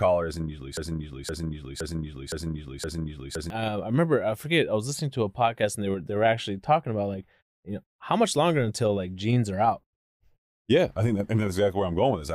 collar isn't usually eh, uh, I remember. I forget. I was listening to a podcast, and they were they were actually talking about like you know how much longer until like jeans are out. Yeah, I think that, that's exactly where I'm going with this.